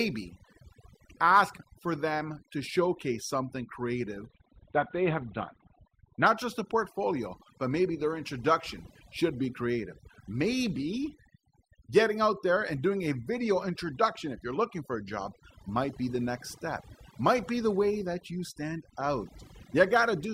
maybe ask for them to showcase something creative that they have done. Not just a portfolio, but maybe their introduction should be creative. Maybe getting out there and doing a video introduction, if you're looking for a job, might be the next step, might be the way that you stand out. You got to do